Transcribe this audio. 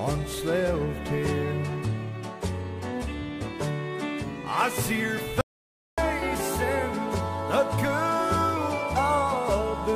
once lived here? I see her